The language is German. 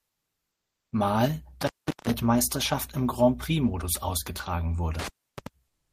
Mal, Weltmeisterschaft im Grand-Prix-Modus ausgetragen wurde.